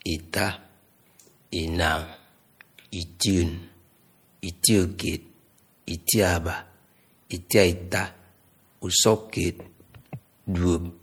itá, ìnáng ìtìón ìtiókéed, itiábá, ìtaìtá, ùsúkkéed dwóp,